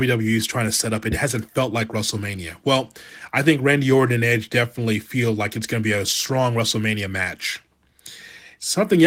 WWE is trying to set up, it hasn't felt like WrestleMania. Well, I think Randy Orton and Edge definitely feel like it's going to be a strong WrestleMania match. Something